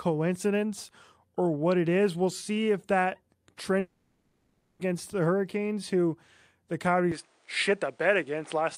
coincidence or what it is. We'll see if that trend against the Hurricanes, who the Coyotes shit the bed against last time they